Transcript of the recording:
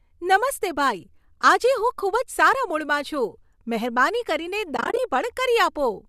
નમસ્તે ભાઈ. આજે હું ખૂબ જ સારા મૂડમાં છું. મહેરબાની કરીને દાઢી પણ કરી આપો.